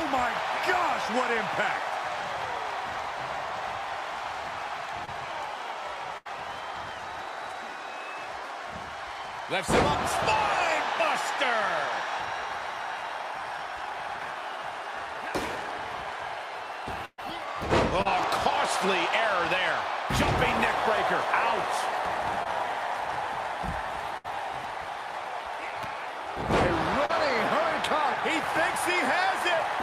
my gosh, what impact! Lifts him up, spine buster! Oh, costly error there. Jumping neck breaker, ouch!